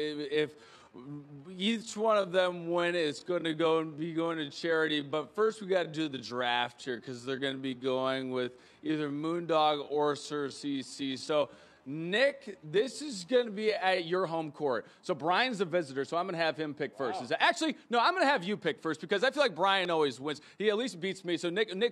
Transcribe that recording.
If each one of them win, it's going to go and be going to charity. But first, we got to do the draft here because they're going to be going with either Moondog or Sir CC. So, Nick, this is going to be at your home court. So, Brian's a visitor, so I'm going to have him pick first. Wow. That, actually, no, I'm going to have you pick first because I feel like Brian always wins. He at least beats me. So, Nick, Nick,